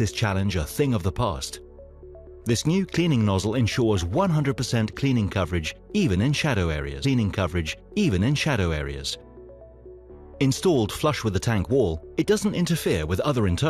this challenge a thing of the past. This new cleaning nozzle ensures 100% cleaning coverage even in shadow areas, Installed flush with the tank wall, it doesn't interfere with other